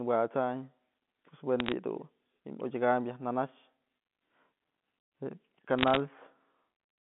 winwasayn we'en bi'i dun odyëkam yaj nanax je'e canals.